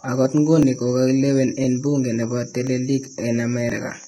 Ako nguni kokakilewen en buunke nebo teleliik en Amerika.